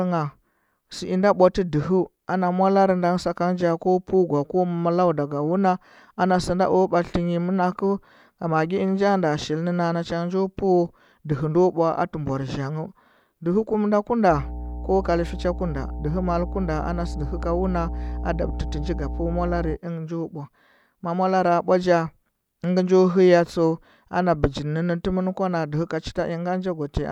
ngha sɚinda bwa tɚ dɚhɚ ana molare nɗa ngɚ sakan nja ko peu gwa ko tau daga wuna ana sɚ na o ɓatliti nyi manakɚu ka maggi innɚ nja nda shil nɚ na na cha ngɚ njo peu dɚhɚ nda bwa ati mbwar zamghe dehe kum nda ku nda ko kalfi cha kunda dɚhɚ mal kunda ana ka wuna a dabte tegi ga peu mdare ingɚ njo bwa ma molare bwa nja higɚ njo hɚya tsau ana bɚgi nenne nete mɚn kua na dɚhɚ ka chita higɚ nga njo gwa te